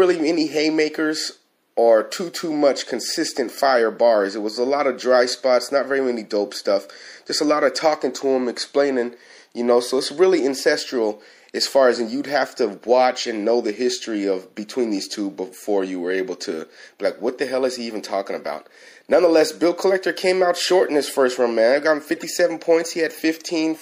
really any haymakers or too too much consistent fire bars. It was a lot of dry spots, not very many dope stuff. Just a lot of talking to him, explaining, you know. So it's really ancestral as far as and you'd have to watch and know the history of between these two before you were able to be like, what the hell is he even talking about? Nonetheless, Bill Collector came out short in his first round, man. I got him 57 points. He had 15